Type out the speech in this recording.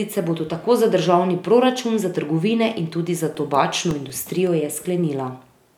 bodo tako za državni proračun, za trgovine in tudi za tobačno industrijo, je sklenila.